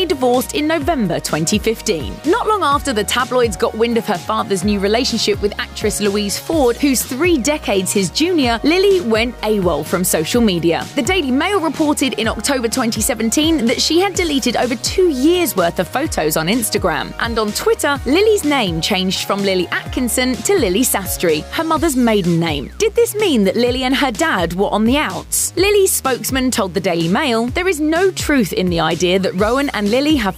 divorced in November 2015. Not long after the tabloids got wind of her father's new relationship with actress Louise Ford, who's three decades his junior, Lily went AWOL from social media. The Daily Mail reported in October 2017 that she had deleted over two years' worth of photos on Instagram. And on Twitter, Lily's name changed from Lily Atkinson to Lily Sastry, her mother mother's maiden name. Did this mean that Lily and her dad were on the outs? Lily's spokesman told the Daily Mail there is no truth in the idea that Rowan and Lily have